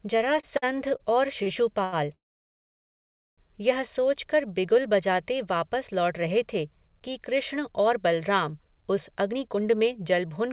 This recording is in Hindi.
जरासन्ध और शिशुपाल, यह सोच कर बिगुल बजाते वापस लौट रहे थे, कि कृष्ण और बलराम, उस अग्नि कुण्ड में जलभुन